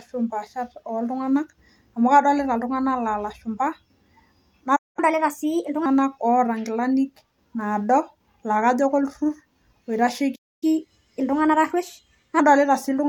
arashu impaashat oltunganak. Amu kadoolta iltunganak laa ilashumba, nadolita sii iltunganak oota inkilani naado naa kajo kolturrur oitasheki iltunganak tarruesh. Nadolita sii